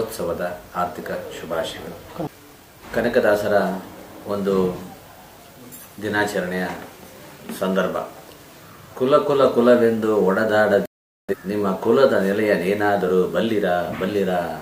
ರಾಜ್ಯೋತ್ಸವದ ಆರ್ಥಿಕ ಶುಭಾಶಯಗಳು ಕನಕದಾಸರ ಒಂದು ದಿನಾಚರಣೆಯ ಸಂದರ್ಭ ಕುಲ ಕುಲ ಕುಲವೆಂದು ಒಡೆದಾಡದಿರಿ ನಿಮ್ಮ ಕುಲದ ಏನಾದರೂ ಬಲ್ಲಿರ ಬಲ್ಲಿರ